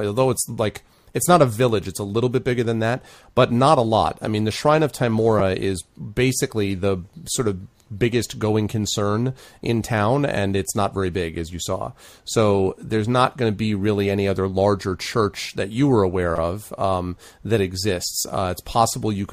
although it's like it's not a village it's a little bit bigger than that but not a lot i mean the shrine of Tymora is basically the sort of biggest going concern in town, and it's not very big, as you saw. So there's not going to be really any other larger church that you were aware of um, that exists. Uh, it's possible you could